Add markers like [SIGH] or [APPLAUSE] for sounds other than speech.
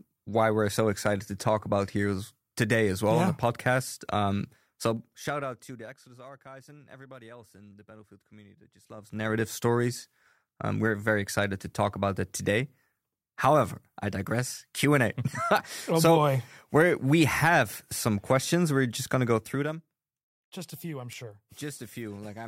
why we're so excited to talk about here today as well yeah. on the podcast. Um, so shout out to the Exodus Archives and everybody else in the Battlefield community that just loves narrative stories. Um, we're very excited to talk about that today. However, I digress. Q and A. [LAUGHS] [LAUGHS] oh so boy, we we have some questions. We're just going to go through them. Just a few, I'm sure. Just a few. Like I'm